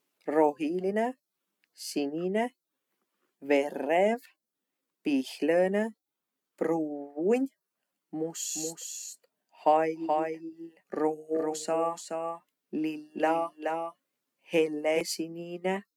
rohilinõ, sinine, verrev, pihlõnõ, pruun, must, hall, roosa, lilla, hellesinine,